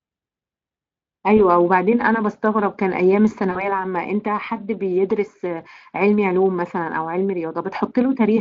ايوه وبعدين انا بستغرب كان ايام الثانويه العامه انت حد بيدرس آه، علمي علوم مثلا او علمي رياضه بتحط له تاريخ